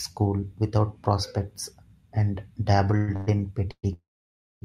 school without prospects and dabbled in petty